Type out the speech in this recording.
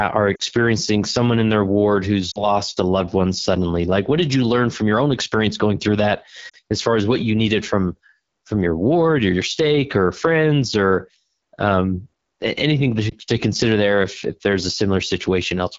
are experiencing someone in their ward who's lost a loved one suddenly like what did you learn from your own experience going through that as far as what you needed from from your ward or your stake or friends or um, anything to, to consider there if, if there's a similar situation elsewhere